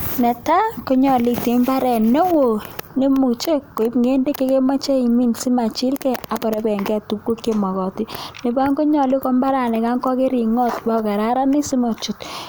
Netai koyache itinye imbaret neon neimuche koib ngendek chekemache imin simachil gei ako rebenge tuguk chamakararanen Nebo aeng ko mbaranigan koyache ingot kobakokararanit simachut